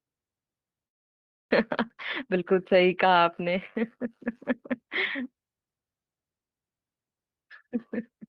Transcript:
बिल्कुल सही कहा आपने